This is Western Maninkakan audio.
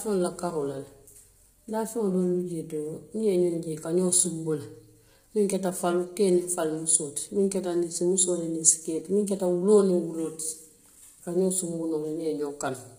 daafeŋolu la karoo la le, daafeŋolu doolu bi jee to niŋ i ye ñoŋ je, i ka ñoŋ sunbu le miŋ keta fali kee niŋ fali musoo ti miŋ keta ninsi musoo niŋ ninsi kee ti, miŋ keta wuloo niŋ wuloo ti, i ka ñoŋ sunbu noo le, niŋ i ye ñoŋ kanu.